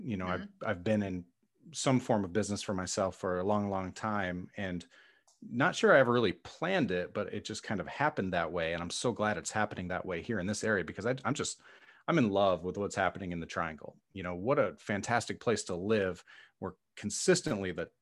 you know, mm-hmm. I've I've been in some form of business for myself for a long, long time. And not sure I ever really planned it, but it just kind of happened that way. And I'm so glad it's happening that way here in this area because I, am just, I'm in love with what's happening in the Triangle. You know, what a fantastic place to live. We're consistently the